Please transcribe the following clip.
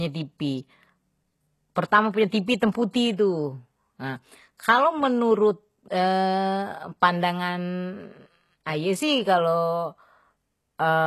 pertama punya tv hitam putih itu kalau menurut pandangan aye sih kalau